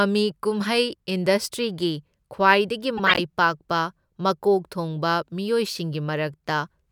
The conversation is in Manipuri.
ꯃꯃꯤ ꯀꯨꯝꯍꯩ ꯏꯟꯗꯁꯇ꯭ꯔꯤꯒꯤ ꯈ꯭ꯋꯥꯏꯗꯒꯤ ꯃꯥꯏ ꯄꯥꯛꯄ ꯃꯀꯣꯛ ꯊꯣꯡꯕ ꯃꯤꯑꯣꯏꯁꯤꯡꯒꯤ ꯃꯔꯛꯇ